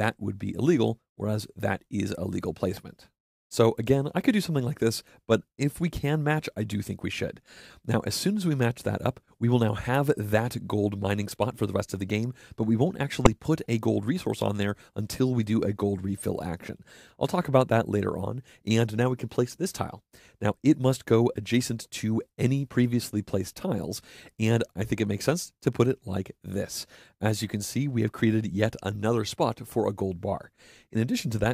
would be illegal, whereas that is a legal placement. So again, I could do something like this, but if we can match, I do think we should. Now, as soon as we match that up, we will now have that gold mining spot for the rest of the game, but we won't actually put a gold resource on there until we do a gold refill action. I'll talk about that later on, and now we can place this tile. Now, it must go adjacent to any previously placed tiles, and I think it makes sense to put it like this. As you can see, we have created yet another spot for a gold bar. In addition to that,